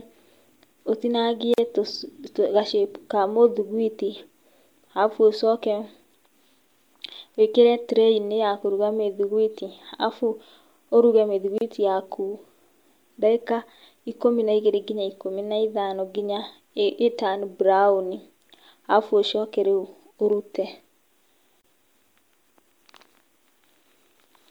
ũtinangie shape ga mũthuguiti. Arabu Ũcoke wĩkĩre tray-inĩ ya kũruga mĩthuguiti. Ũruge mĩthunguiti yaku dagĩka ikũmi na igĩrĩ ginya ikũmi na ithano ginya ĩ turn brown. Arabu Ũcoke rĩu ũrute.